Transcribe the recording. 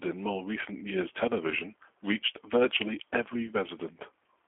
in more recent years television, reached virtually every resident.